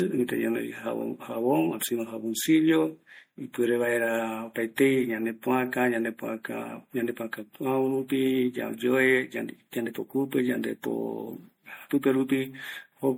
oimeta ñanoi jabon, jaboncillo, ipuerevaera opaetei ñanepoaka, ïpäü rupi yayoe, yandepo kupe, yandepo pɨterupi,